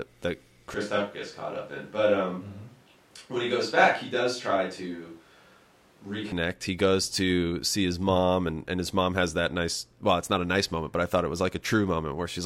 that Chris Tucker gets caught up in. But um, mm-hmm. when he goes back, he does try to reconnect. He goes to see his mom, and, and his mom has that nice. Well, it's not a nice moment, but I thought it was like a true moment where she's